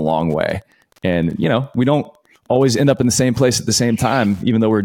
long way. And you know, we don't always end up in the same place at the same time, even though we're